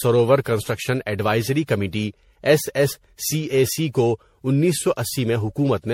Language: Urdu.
Sarovar construction advisory committee S S C A C کو انیس سو اسی میں حکومت نے